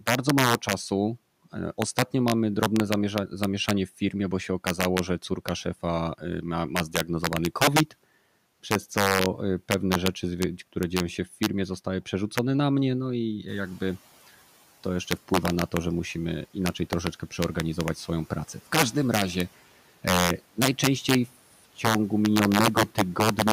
bardzo mało czasu. Ostatnio mamy drobne zamieszanie w firmie, bo się okazało, że córka szefa ma, ma zdiagnozowany COVID, przez co pewne rzeczy, które dzieją się w firmie, zostały przerzucone na mnie. No i jakby to jeszcze wpływa na to, że musimy inaczej troszeczkę przeorganizować swoją pracę. W każdym razie, e, najczęściej w ciągu minionego tygodnia